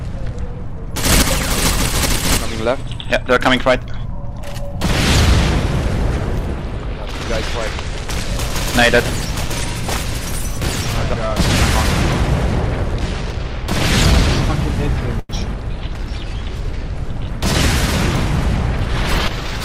Coming left? Yeah, they're coming right. guys fight. No, you're dead. Oh